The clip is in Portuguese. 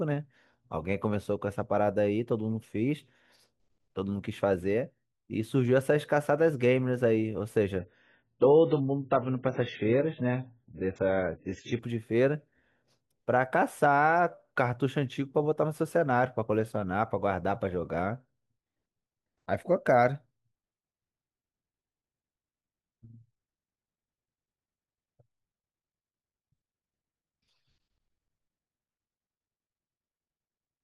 né? Alguém começou com essa parada aí, todo mundo fez, todo mundo quis fazer, e surgiu essas caçadas gamers aí, ou seja, todo mundo tá vindo pra essas feiras, né? Dessa, desse tipo de feira, pra caçar cartucho antigo pra botar no seu cenário, pra colecionar, pra guardar, pra jogar. Aí ficou caro.